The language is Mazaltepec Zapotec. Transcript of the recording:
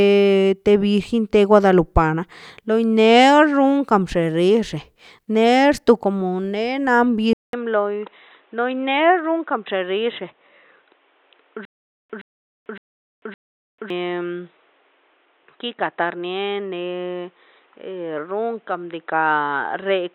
to virgen d guadalupi lei noron kam xe xi xe nexto koma ena virgen loi nei nerun kam xe rixe kika tarniemne runkan de ka rekan